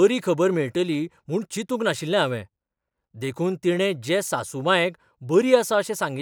बरी खबर मेळटली म्हूण चिंतूक नाशिल्लें हांवें, देखून तिणें जे सासूमांयक बरी आसा अशें